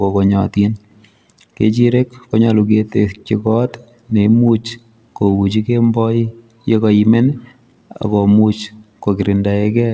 konyotin, kechireek konyolu ketekchi koot neimuch kouuchi kemboi ye koimenn ak komuch kogirindoegee